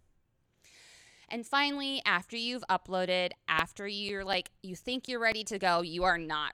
And finally, after you've uploaded, after you're like, you think you're ready to go, you are not